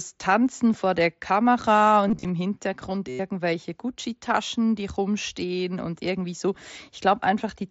das Tanzen vor der Kamera und im Hintergrund irgendwelche Gucci-Taschen, die rumstehen und irgendwie so, ich glaube einfach, die